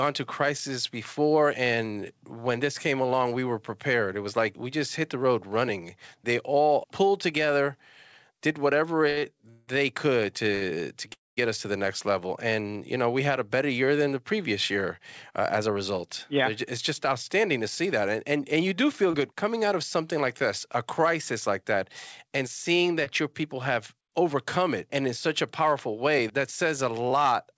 gone to crises before, and when this came along, we were prepared. It was like we just hit the road running. They all pulled together, did whatever it they could to to get us to the next level, and you know we had a better year than the previous year uh, as a result. Yeah, it's just outstanding to see that, and, and and you do feel good coming out of something like this, a crisis like that, and seeing that your people have overcome it and in such a powerful way that says a lot